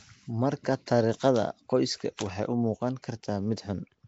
Markaa, taariikhda qoysku waxay u muuqan kartaa mid xun.